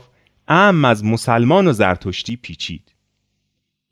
ام از مسلمان و زرتشتی پیچید.